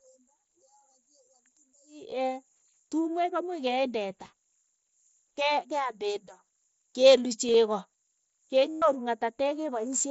pendo ya kaki yakitindoi tumwek ko muuch ke eeny teta, ke ke aam pendo, ke luu cheko. ke nyoru ngatatek ke paishe